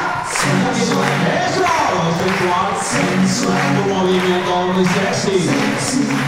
muy sexy.